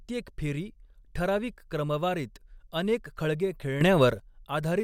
प्रत्येक फेरी ठराविक क्रमवारीत अनेक खळगे खेळण्यावर आधारित